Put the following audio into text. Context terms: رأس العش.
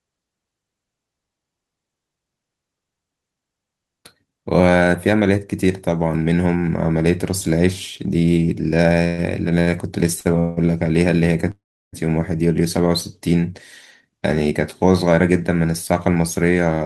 وفي عمليات كتير طبعا منهم عملية رأس العش دي اللي اللي أنا كنت لسه بقولك عليها اللي هي كانت يوم واحد يوليو سبعة وستين يعني كانت قوة صغيرة جدا من الساقة المصرية